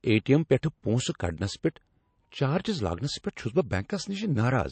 A. T. M پٮ۪ٹھہٕ پۄنسہٕ کڑنس پٮ۪ٹھ چارجٕز لاگنس پٮ۪ٹھ چُھس بہٕ بینکس نِشہِ ناراض